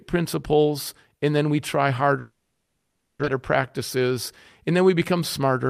principles, and then we try harder, better practices, and then we become smarter,